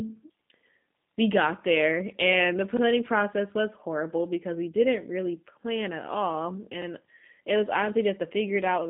we got there and the planning process was horrible because we didn't really plan at all and it was honestly just to figure it out when